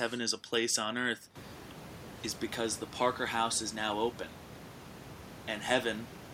Heaven is a Place on Earth is because the Parker House is now open. And Heaven